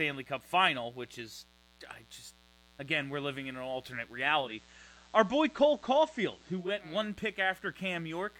Stanley Cup final, which is, I just, again, we're living in an alternate reality. Our boy Cole Caufield, who went mm. one pick after Cam York,